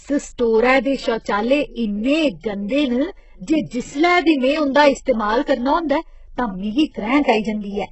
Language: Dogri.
स्टोरै दे शौचालय इन्ने गंदे न जे जिसलै बी में उं'दा इस्तेमाल करना होंदा ऐ तां मिगी क्रैंह्क आई जंदी ऐ।